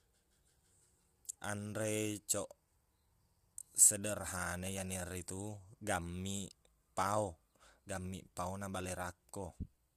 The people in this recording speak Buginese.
Anre coq sederhana i iyana ritu gammiq pao gammiq pao na bale rakko